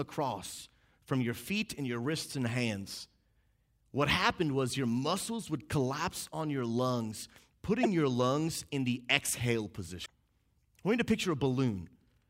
cross from your feet and your wrists and hands, what happened was your muscles would collapse on your lungs putting your lungs in the exhale position. I want you to picture a balloon.